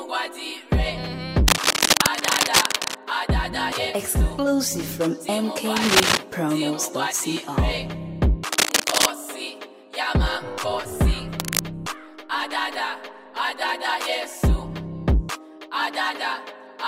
re, mm-hmm. adada, Exclusive from MK Music yama nkosi, adada, Adada Yesu, Adada,